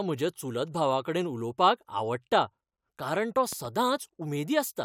म्हज्या चुलतभावाकडेन उलोवपाक आवडटा कारण तो सदांच उमेदी आसता.